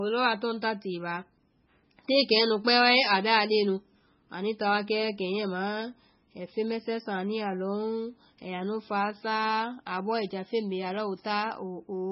lɔɔ wa tɔŋ ŋta tée baa, tée kɛ nu nu kpɛɛ wai a bɛ aa leŋɛ nu, anuĩ tawa kɛ kɛnyɛɛ ma. ai feŋ mɛsɛ saŋ anu yaa lɔŋ ɛɛ ya nu fasaa, abɔɔ ai jáfeŋ bee a lɔ wo taa